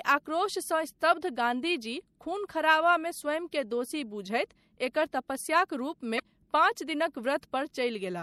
आक्रोशसँ स्तब्ध गान्धीजी खून खराबामे स्वयंकेँ दोषी बुझैत एकर तपस्याक रूपमे पाञ्च दिनक व्रत पर चलि गेलाह।